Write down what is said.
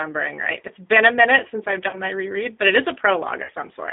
remembering right. It's been a minute since I've done my reread, but it is a prologue some sort.